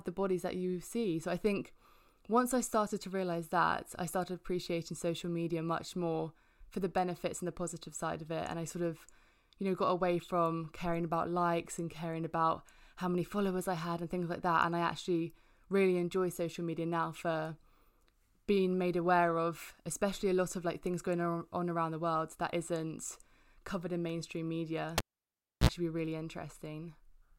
the bodies that you see. So I think once I started to realize that, I started appreciating social media much more for the benefits and the positive side of it. And I sort of, you know, got away from caring about likes and caring about how many followers I had and things like that. And I actually really enjoy social media now for being made aware of, especially a lot of like things going on around the world that isn't covered in mainstream media, actually be really interesting.